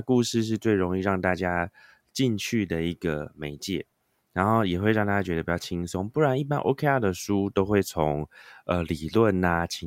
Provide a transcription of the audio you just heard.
故事是最容易让大家进去的一个媒介，然后也会让大家觉得比较轻松。不然，一般 OKR 的书都会从呃理论啊、情